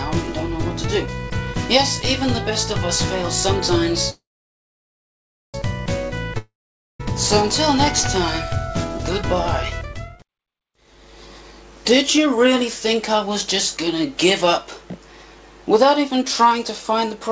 and don't know what to do. Yes, even the best of us fail sometimes. So until next time, goodbye. Did you really think I was just gonna give up? Without even trying to find the